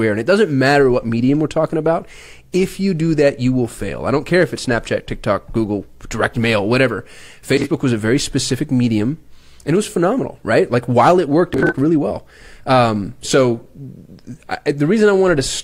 where. And it doesn't matter what medium we're talking about. If you do that, you will fail. I don't care if it's Snapchat, TikTok, Google, direct mail, whatever. Facebook was a very specific medium and it was phenomenal, right? Like while it worked, it worked really well. Um, so I, the reason I wanted to